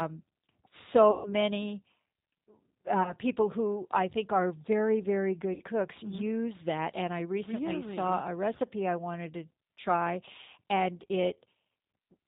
um, so many uh, people who I think are very, very good cooks mm-hmm. use that. And I recently really? saw a recipe I wanted to try, and it